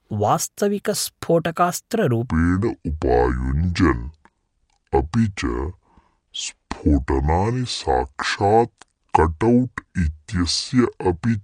वास्तविकस्फोटकास्त्ररूपेण उपायुञ्जन्, अपि च स्फोटनानि साक्षात् कटौट् इत्यस्य अपि